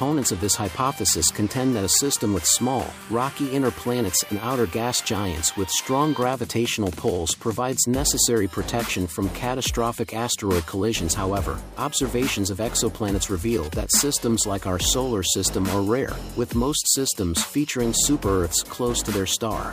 proponents of this hypothesis contend that a system with small, rocky inner planets and outer gas giants with strong gravitational pulls provides necessary protection from catastrophic asteroid collisions however, observations of exoplanets reveal that systems like our solar system are rare, with most systems featuring super-Earths close to their star.